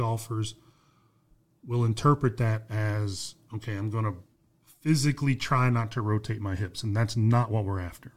golfers will interpret that as okay, I'm going to physically try not to rotate my hips. And that's not what we're after.